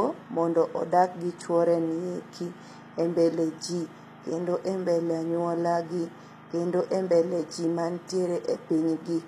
mondo odag gi chuorenieki e mbele jii kendo e mbele anyulagi kendo e mbele jii mantiere e pinygi.